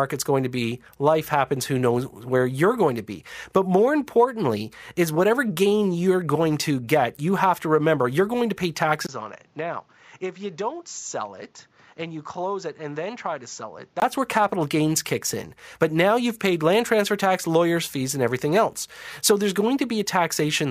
market's going to be? Life happens, who knows where you're going to be? But more importantly, is whatever gain you're going to get, you have to remember you're going to pay taxes on it. Now, if you don't sell it and you close it and then try to sell it, that's where capital gains kicks in. But now you've paid land transfer tax, lawyers' fees, and everything else. So there's going to be a taxation